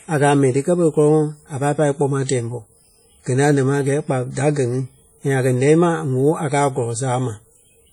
a kaa mɛni ti kɛ́ pere kɔ́lɔŋɔɔ a pai pâi e kpoma tɛɛ ḿbɔ. Gɛ ni a lɛ́ ma a gɛɛ kpa da gɛ ŋí and a kɛ̀ lɛ́ ma ŋ̀óo a kɛ́ a kɔlɔ saa ma.